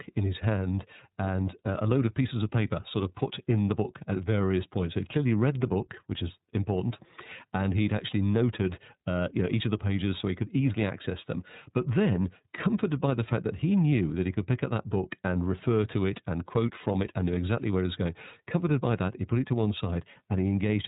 in his hand and uh, a load of pieces of paper sort of put in the book at various points. So he clearly read the book, which is important, and he'd actually noted, uh, you know, each of the pages so he could easily access them. But then, comforted by the fact that he knew that he could pick up that book and refer to it and quote from it and knew exactly where it was going, comforted by that, he put it to one side and he engaged